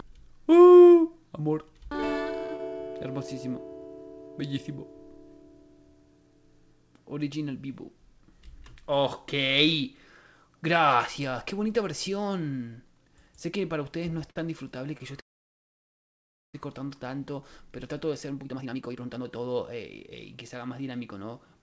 Uh, amor. Hermosísimo. Bellísimo. Original Bebop Ok. Gracias. Qué bonita versión. Sé que para ustedes no es tan disfrutable que yo esté cortando tanto, pero trato de ser un poquito más dinámico, ir preguntando de todo eh, eh, y que se haga más dinámico, ¿no?